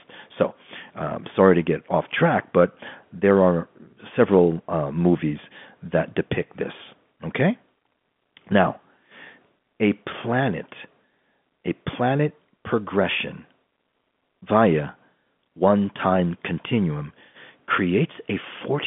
So, um, sorry to get off track, but there are several uh, movies that depict this. Okay? Now, a planet, a planet progression via one time continuum creates a